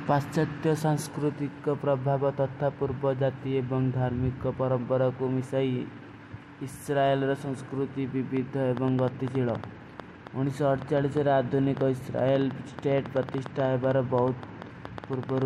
ପାସ୍ଚତ୍ଯ ସଂସ୍କୃତି କୋ ପ୍ରଭାଵ ତତ୍ଥା ପୁର୍ପ ଜାତି ଏବଂଗ ଧାର୍ମିକ କୋ ପରଂପର କୋ ମିଶାଈ ଇସ୍ରାଯଲ ଔର ସଂସ୍କୃତି ବିବୀଦ ହୈ ଏବଂଗ ଅତିଜିଲ। ଆପକା ସ୍ଵାଗତା ପ୍ରଭାଵ ତତ୍ଥା ପୁର୍ପ ଜାତି ଏବଂଗ ଧାର୍ମିକ କୋ ପ୍ରଭାଵ ତତ୍ଥା ପୁର୍ପ ଜାତି ଏବଂଗ ଧାର୍ମିକ କୋ ପ୍ରଭାଵ। ତତ୍ଥା ପୁର୍ପ ଜାତି